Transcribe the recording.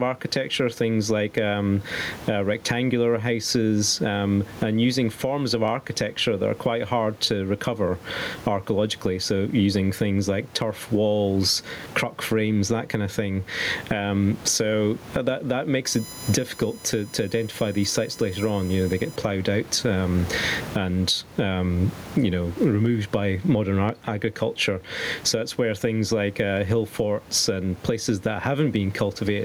architecture, things like um, uh, rectangular houses, um, and using forms of architecture that are quite hard to recover archaeologically. So using things like turf walls, cruck frames, that kind of thing. Um, so uh, that that makes it difficult to, to identify these sites later on. You know, they get ploughed out um, and um, you know removed by modern ar- agriculture. So that's where things like uh, hill forts and places that haven't been cultivated